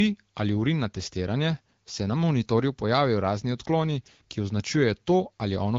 ali urin na testiranje, se na monitorju pojavijo razni odkloni, ki označujejo to ali ono